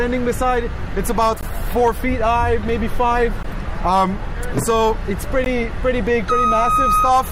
standing beside. It's about four feet high, maybe five. Um, so it's pretty, pretty big, pretty massive stuff.